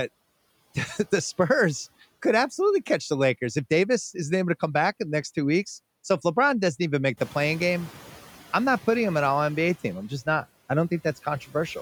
the Spurs could absolutely catch the Lakers if Davis isn't able to come back in the next two weeks. So if LeBron doesn't even make the play-in game, I'm not putting him in all NBA team. I'm just not. I don't think that's controversial.